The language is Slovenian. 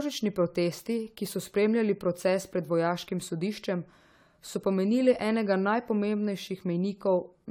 Množični protesti, ki so spremljali proces pred vojaškim sodiščem, so pomenili enega najpomembnejših mejnikov